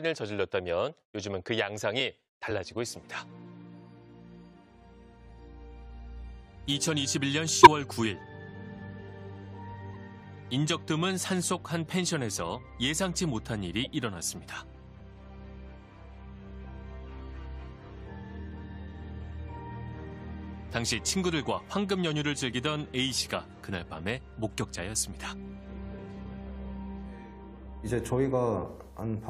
저질렀다면 요즘은 그 양상이 달라지고 있습니다. 2021년 10월 9일 인적 드문 산속 한 펜션에서 예상치 못한 일이 일어났습니다. 당시 친구들과 황금 연휴를 즐기던 A씨가 그날 밤의 목격자였습니다. 이제 저희가 한